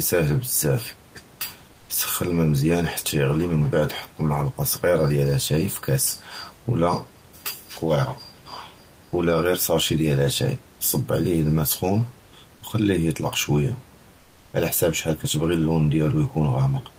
סַהֵלּ בְּזַבַּא, סַחַּן אֶל-מַא מְזִיּאַנָאן חַתָּא יִגְלִי, מִנְּבַּעְד כַּטּ מַעְלֵקַה סְגִּירָה דִיַּאל אִטַאי בְּכַּאס אוּ כּוּוִירָה אוּ גִ'ר סַאצ'י דִיַּאל אִטַאי, וְסַבּ עָלֵיהּ אֶל-מַא סַחּוּן וְחַתּוֹהּ יִטְלַקּ שׁוּיָּא עַל חִסַּאב שַׁחַל כִּתְבְּגִ'י אֶל-לוּן דִיָּאלוּ יִקוּן גַּאמְק,